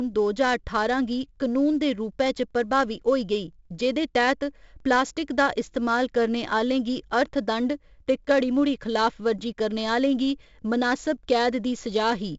दो ज्हार ठारां गी कनून दे रूपै च प्रभावी होई गेई, जेह्‌दे तैह्‌‌‌त प्लास्टिक दा इस्तेमाल करने आह्‌लें गी अर्थदंड ते घड़ी मुड़ी खलाफवर्जी करने आह्‌‌‌लें गी मनासब कैद दी स'जा ही।